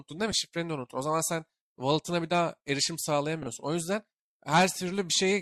unuttun değil mi? Şifreni de unuttun. O zaman sen wallet'ına bir daha erişim sağlayamıyorsun. O yüzden her türlü bir şeyi